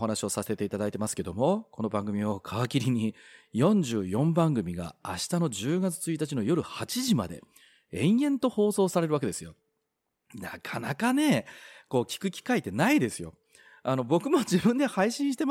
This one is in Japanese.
話をさせていただいてますけども、この番組を皮切りに44番組が明日の10月1日の夜8時まで延々と放送されるわけですよ。なかなかね、こう聞く機会ってないですよ。あの、僕も自分で配信してま